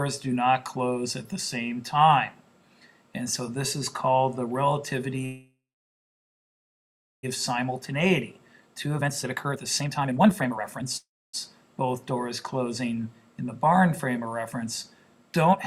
do not close at the same time. And so this is called the relativity of simultaneity. Two events that occur at the same time in one frame of reference, both doors closing in the barn frame of reference, don't